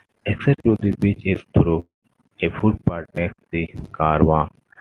Access to the beach is through a footpath next the caravan